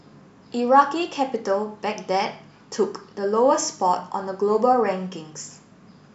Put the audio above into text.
Iraqi capital Baghdad took the lowest spot on the global rankings